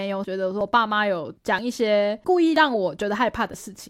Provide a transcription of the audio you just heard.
有觉得说爸妈有讲一些故意让我觉得害怕的事情。